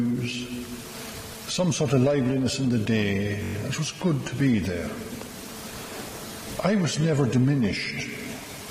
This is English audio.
news, some sort of liveliness in the day. It was good to be there. I was never diminished